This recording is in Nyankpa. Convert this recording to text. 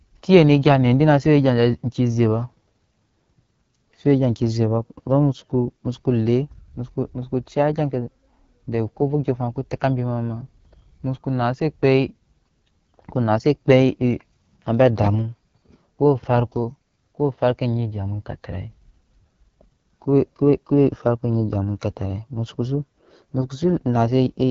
egya onet se we egya ke eze ba suwe egya ke. eze ba dadama musuko ee musuko ziya egya ke de ko ovee ondyɔɔŋafan ote kabi ma musoko a nasa ze ekpeii na se ekpei abe adamu farko kuwa farko nyi egyam ekatavai mukose